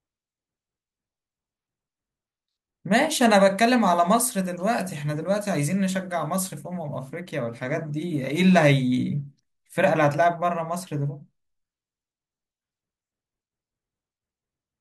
ماشي أنا بتكلم على مصر دلوقتي احنا دلوقتي عايزين نشجع مصر في أمم أفريقيا والحاجات دي ايه اللي هي الفرقة اللي هتلعب بره مصر دلوقتي